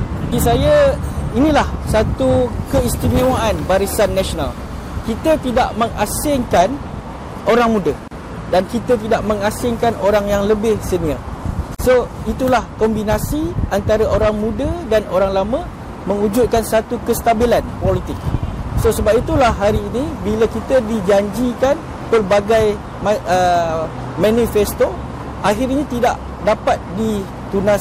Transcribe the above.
bagi saya inilah satu keistimewaan barisan nasional kita tidak mengasingkan orang muda dan kita tidak mengasingkan orang yang lebih senior So itulah kombinasi antara orang muda dan orang lama mewujudkan satu kestabilan politik. So sebab itulah hari ini bila kita dijanjikan pelbagai uh, manifesto akhirnya tidak dapat ditunaskan,